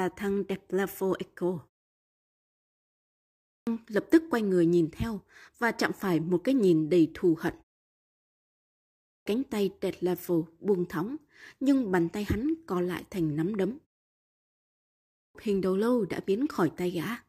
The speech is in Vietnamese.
thằng Deplafo Echo. răng lập tức quay người nhìn theo và chạm phải một cái nhìn đầy thù hận. cánh tay tẹt là level buông thõng, nhưng bàn tay hắn co lại thành nắm đấm. hình đầu lâu đã biến khỏi tay gã.